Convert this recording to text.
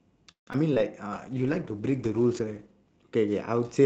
I mean like uh you would like to break the rules right okay okay I would say